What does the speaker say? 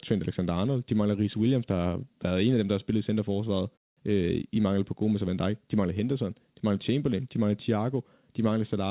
Trent Alexander-Arnold, de mangler Rhys Williams, der har været en af dem, der har spillet i centerforsvaret øh, i mangel på Gomez og Van Dijk. De mangler Henderson, de mangler Chamberlain, de mangler Thiago, de mangler Salah,